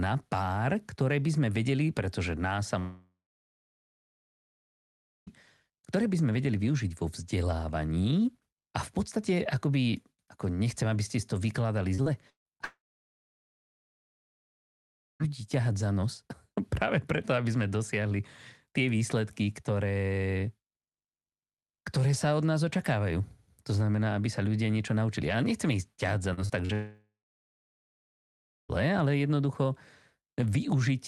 na pár, ktoré by sme vedeli, pretože nás samozrejme ktoré by sme vedeli využiť vo vzdelávaní a v podstate akoby, ako nechcem, aby ste to vykladali zle, ľudí ťahať za nos práve preto, aby sme dosiahli tie výsledky, ktoré, ktoré sa od nás očakávajú. To znamená, aby sa ľudia niečo naučili. A nechceme ich ťahať za nos tak že zlé, ale jednoducho využiť